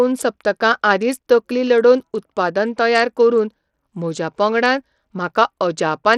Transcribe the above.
सप्तकां आदींच तकली लडोवन उत्पादन तयार करून म्हज्या पंगडान म्हाका अजापान